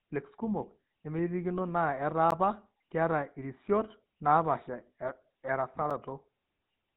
plexekumok nemeiririkino naa etaa apa keeta irisiorot naapaasha erasaroto.